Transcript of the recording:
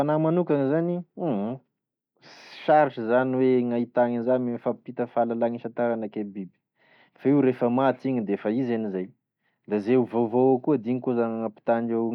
anahy manokagny zany hoe humhum sarotra zany hoe gnahitagny anizany hoe mifampita fahalalana isantaranaky e biby, igny rehefa maty igny defa izy anizay da zay vaovao eo koa d'igny koa zany gn'ampitandreo